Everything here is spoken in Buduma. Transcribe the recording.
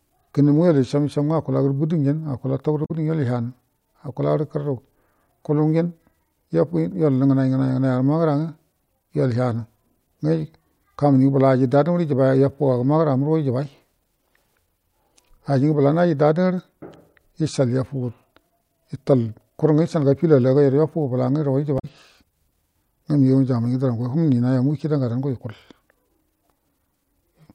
Kənum nga yol ishem ishem nga akalagərə bədə ngen akulagə toguro bədə ngen yol hiyanə aku lagərə kərrə kulu ngen yollə ngənai ngənai agənə magəra nga yoll hiyanə kamuningə bəla aji dadə ngə yafugu agə magəra murugo ijiga ajingə bəla naji dadərə ishall yafugu itall kurrgə ishenə ga filollagə yaru yafuga bəla ngə rugo ijigarai go nugau jammaingə dərango kibini haa mungə kida ngadango yakul